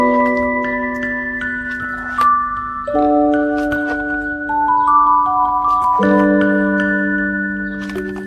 you.